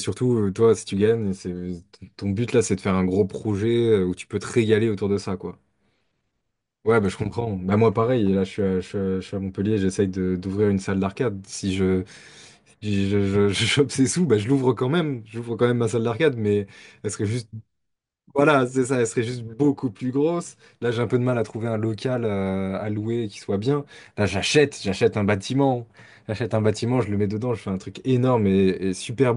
surtout, euh, toi, si tu gagnes, c'est ton but là, c'est de faire un gros projet euh, où tu peux te régaler autour de ça, quoi. Ouais, bah, je comprends. Bah, moi, pareil, là, je suis à, je suis à- je suis à Montpellier, j'essaye de, d'ouvrir une salle d'arcade. Si je, si je, je, je chope ces sous, bah, je l'ouvre quand même. J'ouvre quand même ma salle d'arcade, mais elle serait juste voilà, c'est ça, elle serait juste beaucoup plus grosse. Là, j'ai un peu de mal à trouver un local euh, à louer qui soit bien. Là, j'achète, j'achète un bâtiment. J'achète un bâtiment, je le mets dedans, je fais un truc énorme et, et super